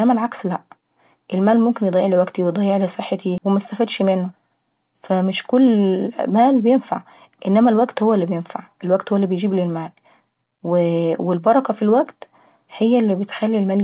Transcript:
العكس لا. المال ممكن يضيعلي وكتي وصحتي ومنسستفادش منه. فمش كوول مال بينفع انما الوكت بينفع هو اللي هيجيبلي المال ووو البركة ف الزكت هي اللي بتخلي المال